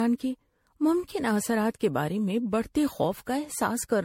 کے ممکنہ اثرات کے بارے میں بڑھتے خوف کا احساس کر